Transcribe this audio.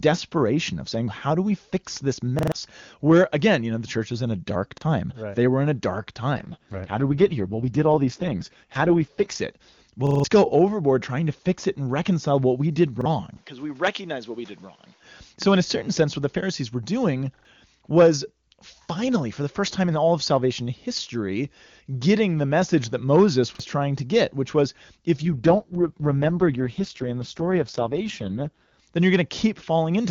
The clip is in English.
desperation of saying, how do we fix this mess? Where, again, you know, the church is in a dark time. Right. They were in a dark time. Right. How did we get here? Well, we did all these things. How do we fix it? Well, let's go overboard trying to fix it and reconcile what we did wrong because we recognize what we did wrong. So, in a certain sense, what the Pharisees were doing was finally, for the first time in all of salvation history, getting the message that Moses was trying to get, which was if you don't re- remember your history and the story of salvation, then you're going to keep falling into